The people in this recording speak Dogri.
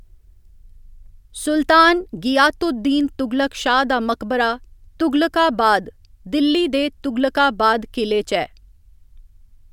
सुल्तान गियात उद दीन तुगलक शाह दा मकबरा तुगलकाबाद, दिल्ली दे तुगलकाबाद किले च ऐ।